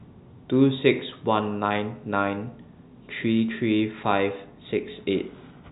two six one nine nine three three five six eight